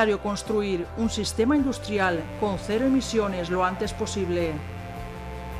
construir un sistema industrial con cero emisiones lo antes posible.